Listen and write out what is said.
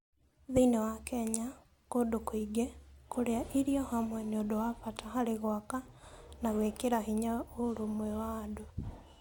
Thĩinĩ wa Kenya kũndũ kũingĩ, kũrĩa irio hamwe nĩ ũndũ wa bata harĩ gwaka na gwĩkĩra hinya ũrũmwe wa andũ.